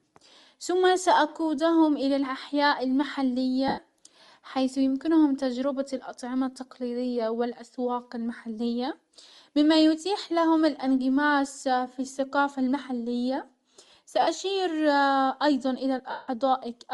سم ساقودهم الى الاحياء المحلية، حيث يمكنهم تجربة الاطعمة التقليدية والاسواق المحلية، مما يتيح لهم الانغماس في السقافة المحلية ساشير ايضا الى الحدائق